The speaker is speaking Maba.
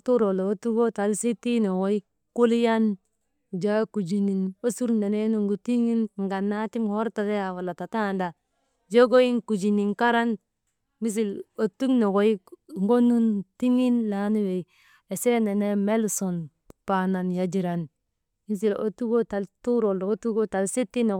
tuur wala ottukoo tal sitii, nokoy kuliyan. Wujaa kujinin osus neneemugu tiŋin ŋannaanti tiŋ hor tatayaa wala tattaandaa wokoyi kujininkaran misil ottuk nokoy ŋonun tiŋin laanu wey esee nenen mel sun panan yagiran misil ottukoo tal tuur wala ottukoo tal sitii nokoy